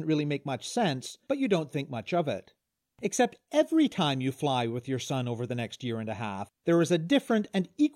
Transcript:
really make much sense, but you don't think much of it. Except every time you fly with your son over the next year and a half, there is a different and